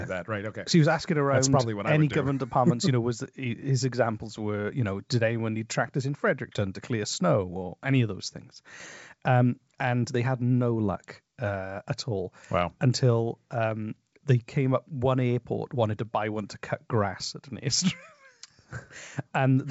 that, right? Okay. So he was asking around That's probably what any government departments, you know, was the, his examples were, you know, did anyone need tractors in Fredericton to clear snow or any of those things? Um, and they had no luck uh, at all. Wow. Until um, they came up, one airport wanted to buy one to cut grass at an airstrip. and